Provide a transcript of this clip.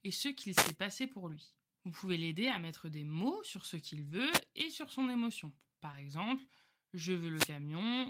et ce qu'il s'est passé pour lui. Vous pouvez l'aider à mettre des mots sur ce qu'il veut et sur son émotion. Par exemple, je veux le camion